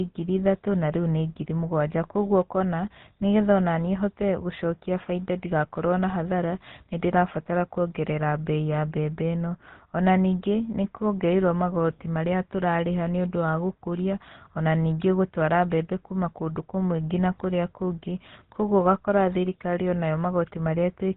ngiri ithatũ, na riũ nĩ ngiri mũgwanja, koguo ũkona nĩgetha ona nĩi hote gũcokia bainda ndigakorwo na hathara, nĩndĩrabatara kuongerera mbei ya mbembe ĩno, ona ningĩ nĩkuongereirwo magoti marĩa tũrarĩha nĩũndũ wa gũkũria, ona ningĩ gũtwara mbembe kuma kũndũ kũmwe nginya kũrĩa kũngĩ, koguo ũgakora thirikari onayo magoti marĩa